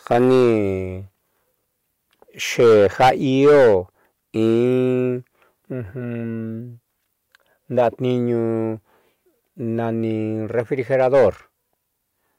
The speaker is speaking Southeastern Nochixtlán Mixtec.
jani xee ja i'io in ndaatni'iñu nani refrigerador